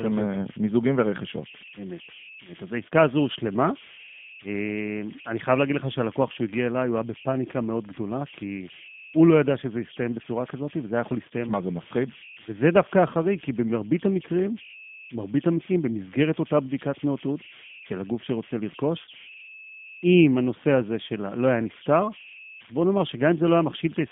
בעצם אה, מיזוגים ורכישות. אמת, אמת. אז העסקה הזו שלמה. אני חייב להגיד לך שהלקוח שהוא הגיע אליי, הוא היה בפאניקה מאוד גדולה, כי הוא לא ידע שזה יסתיים בצורה כזאת, וזה היה יכול להסתיים... שמע, זה מפחיד? וזה דווקא החריג, כי במרבית המקרים, מרבית המקרים, במסגרת אותה בדיקת נאותות של הגוף שרוצה לרכוש, אם הנושא הזה שלה לא היה נפתר, אז בואו נאמר שגם אם זה לא היה מכשיל את העסקה